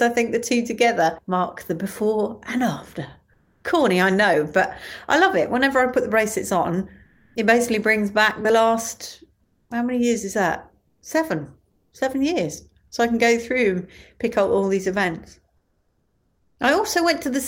I think the two together mark the before and after corny, I know, but I love it. Whenever I put the bracelets on, it basically brings back the last how many years is that? Seven. Seven years. So I can go through and pick out all these events. I also went to the